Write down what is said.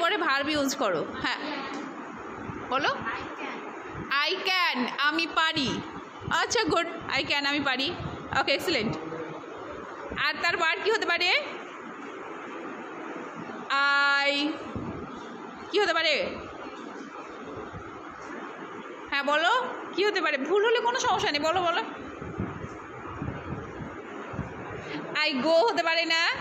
পরে verb use করো হ্যাঁ বলো আই ক্যান আমি পারি আচ্ছা গুড আই ক্যান আমি পারি ওকে এক্সিলেন্ট আর তার বার কী হতে পারে আই কি হতে পারে হ্যাঁ বলো কি হতে পারে ভুল হলে কোনো সমস্যা নেই বলো বলো আই গো হতে পারে না